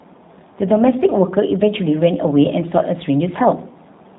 the domestic worker eventually ran away and sought a stranger's help